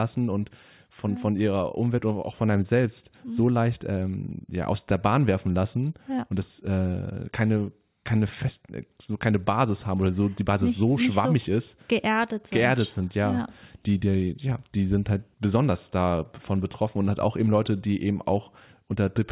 lassen und von, von ihrer Umwelt oder auch von einem selbst mhm. so leicht ähm, ja, aus der Bahn werfen lassen ja. und das äh, keine keine fest so keine Basis haben oder so die Basis nicht, so nicht schwammig so ist geerdet sind. geerdet sind ja. ja. die die ja die sind halt besonders davon betroffen und hat auch eben Leute die eben auch unter